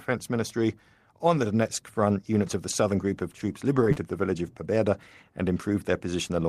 Defense Ministry. On the Donetsk front, units of the southern group of troops liberated the village of Pobeda and improved their position along